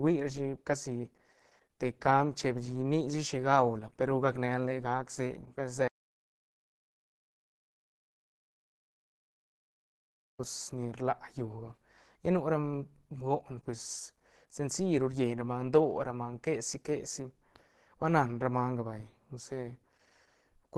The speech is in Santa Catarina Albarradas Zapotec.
hui shi casi te cambi che beñ nicha shi guala pe ru gac ne la re gac seiñ pues se cos ni rla llúga lla nu ram goon pues senci ru rien ra manga ndo ra manga quesi- quesi ba nan ra manga vay ose